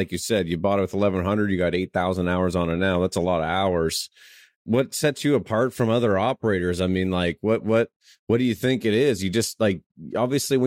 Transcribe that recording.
Like you said, you bought it with 1100, you got 8,000 hours on it now. That's a lot of hours. What sets you apart from other operators? I mean, like what, what, what do you think it is? You just like, obviously when